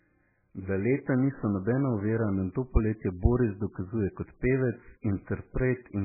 Da leta niso nobena ovira, nam to poletje Boris dokazuje kot pevec, interpret